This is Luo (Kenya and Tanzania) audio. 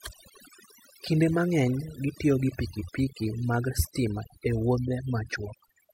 Kinde mang'eny, gitiyo gi pikipiki mag stima e wuodhe machuok.